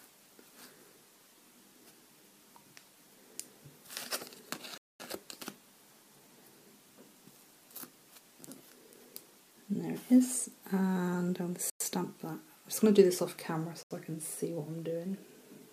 there it is. And I'll stamp that. I'm just going to do this off camera so I can see what I'm doing.